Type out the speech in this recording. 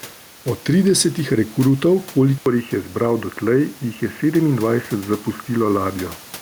Od tridesetih rekrutov, kolikor jih je zbral dotlej, jih je sedemindvajset zapustilo ladjo.